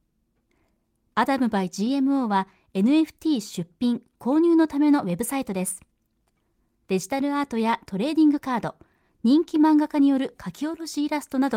アダム by GMO は NFT 出品購入のためのウェブサイトです。デジタルアートやトレーディングカード、人気漫画家による書き下ろしイラストな